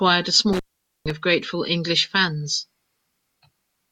acquired a small of grateful English fans.